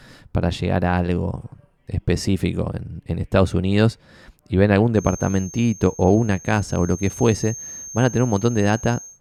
para llegar a algo, específico en, Estados Unidos y ven algún departamentito o una casa o lo que fuese, van a tener un montón de data